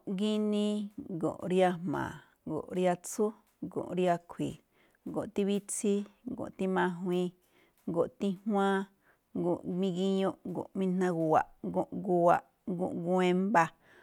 ginii, go̱nꞌ riajma̱a̱, go̱nꞌ riatsú, go̱nꞌ riakhui̱i̱, go̱nꞌ tiwitsii, go̱nꞌ timajuiin, go̱nꞌ tijuaan, go̱nꞌ migiñuuꞌ, go̱nꞌ mijna gu̱wa̱ꞌ, go̱nꞌ gu̱wa̱ꞌ, go̱nꞌ gu̱wa̱ꞌ e̱mba̱,